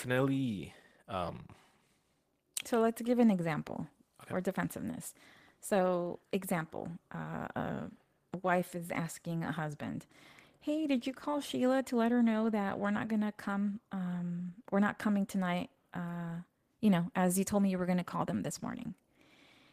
definitely um so let's give an example okay. defensiveness so example uh, a wife is asking a husband hey, did you call Sheila to let her know that we're not gonna come? Um, we're not coming tonight. Uh, you know, as you told me you were gonna call them this morning.